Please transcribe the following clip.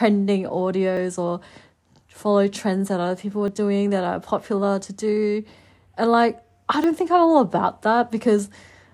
trending audios or follow trends that other people are doing that are popular to do. And like, I don't think I'm all about that because